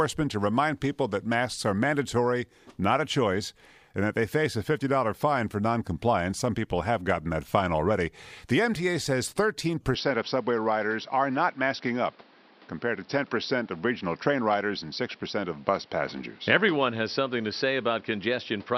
enforcement to remind people that masks are mandatory, not a choice, and that they face a $50 fine for noncompliance. Some people have gotten that fine already. The MTA says 13% of subway riders are not masking up compared to 10% of regional train riders and 6% of bus passengers. Everyone has something to say about congestion